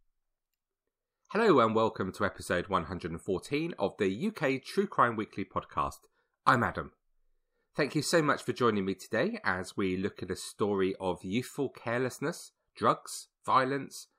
Hello and welcome to episode 114 of the UK True Crime Weekly podcast. I'm Adam. Thank you so much for joining me today as we look at a story of youthful carelessness, drugs, violence,